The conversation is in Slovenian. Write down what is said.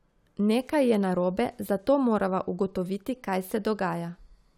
Nekaj je narobe, zato morava ugotoviti, kaj se dogaja.